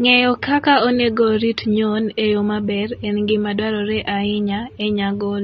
Ng'eyo kaka onego orit nyuon e yo maber en gima dwarore ahinya e nyago